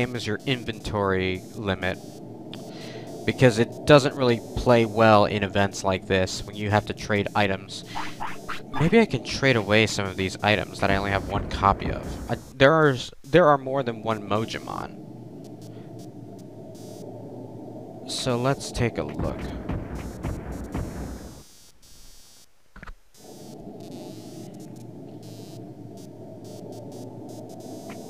game is your inventory limit. Because it doesn't really play well in events like this, when you have to trade items. Maybe I can trade away some of these items that I only have one copy of. I, there are there are more than one Mojyamon. So let's take a look.